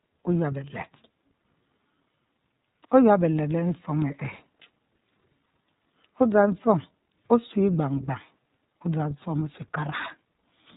oyab beleb oyuab beleb le nsuom e;e odzang nsuom osue e;gbang gbang odzang nsuom osue kara